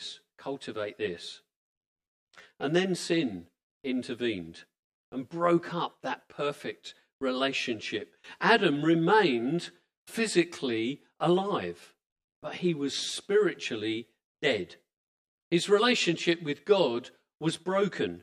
this, cultivate this. And then sin intervened and broke up that perfect relationship. Adam remained physically alive, but he was spiritually dead. His relationship with God was broken,